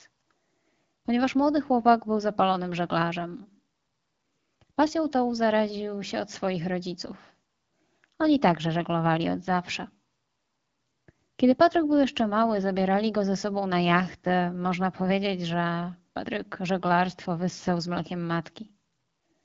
Ponieważ młody chłopak był zapalonym żeglarzem. Pasją tą zaraził się od swoich rodziców. Oni także żeglowali od zawsze. Kiedy Patryk był jeszcze mały, zabierali go ze sobą na jachtę. Można powiedzieć, że Patryk żeglarstwo wyssał z mlekiem matki.